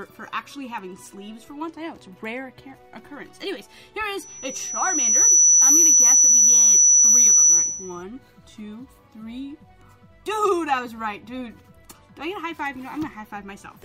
for actually having sleeves for once. I know, it's a rare occurrence. Anyways, here is a Charmander. I'm gonna guess that we get three of them. All right, one, two, three. Dude, I was right, dude. Do I get a high five? You know, I'm gonna high five myself.